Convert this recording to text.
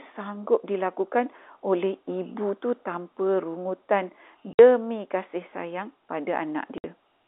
sanggup dilakukan oleh ibu tu tanpa rungutan demi kasih sayang pada anak dia.